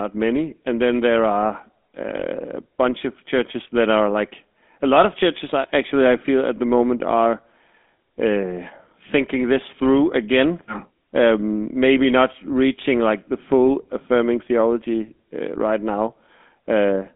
not many. And then there are uh, a bunch of churches that are like a lot of churches. I, actually, I feel at the moment are uh, thinking this through again. Yeah. Um, maybe not reaching like the full affirming theology uh, right now. Uh,